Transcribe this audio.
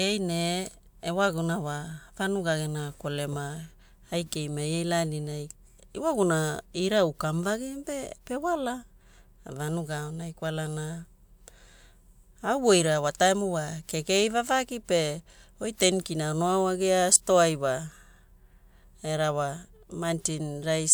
ne ewaguna wa vanuga gena kolema ai keimai ai laaninai. Ewaguna irau kamuvagi pewala vanuga aonai kwalana au voira wataimu wa kekei vavagi pe oi ten kina ono aoagia stoai wa, era wa maantin, raisi,